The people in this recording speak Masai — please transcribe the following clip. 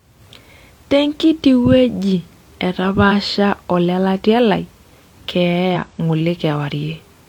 Tenkiti wueji etapaasha olelatia lai keeya ng'ole kwarie.